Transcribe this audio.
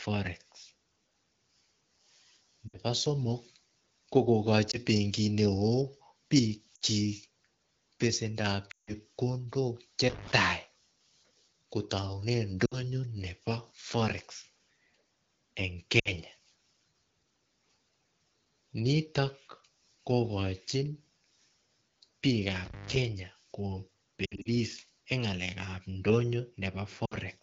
ko benkiit koyache kogochii biik kyiik besendo ab chepkondok che tai ko tauneen ndonyo nebo [forex] eng Kenya nitoon kogochii biik ab kenya kobelis eng ngalek ab ndonyoo nebo [forex].